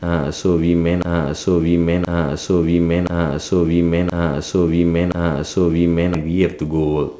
ah so we men and we have to go work